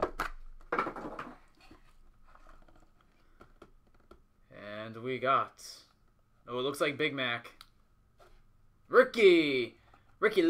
And we got. Oh, it looks like Big Mac. Rickey! Rickey